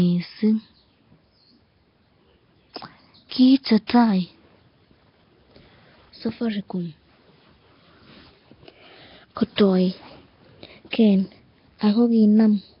missing, ki chetai safaricom koroiken ako kinam